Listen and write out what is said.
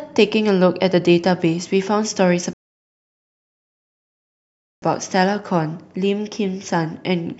taking a look at database we found stories about Stella Kon Lim Kim San and